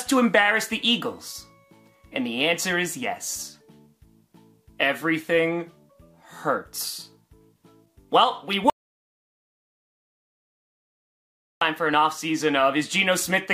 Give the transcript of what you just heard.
to embarrass the Eagles? And the answer is yes. Everything hurts. Well, we time for an offseason of is Geno Smith the